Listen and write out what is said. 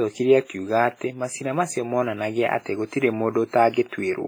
Aacokire akiuga atĩ maciira macio monanagia atĩ gũtirĩ mũndũ ũtangĩtuĩrwo.